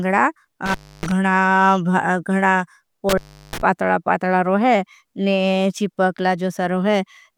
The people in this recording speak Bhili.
टांगडा। घणा पातला पातला रोहे ने चिपकला जोसरोहे